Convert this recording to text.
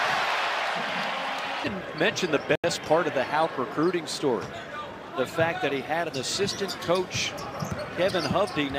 Didn't mention the best part of the Haugh recruiting story the fact that he had an assistant coach, Kevin Hovde,